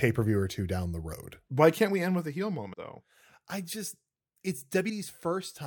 pay per view or two down the road. Why can't we end with a heel moment though? I just it's WWE's first